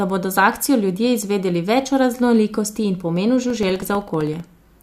da bodo z akcijo ljudje izvedeli več o raznolikosti in pomenu žuželk za okolje.